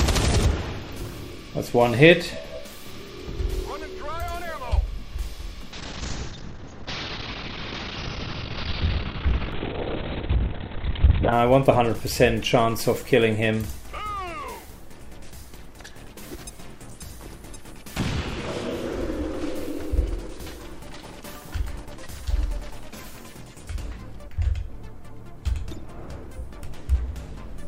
That's one hit. Now I want the 100% chance of killing him.